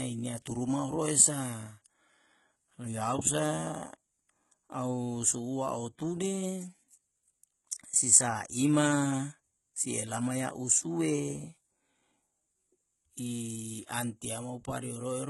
nia turu ma oroe sa niau sa au su'ua otune si sa ima si elama ya usue i an tia mo pari oro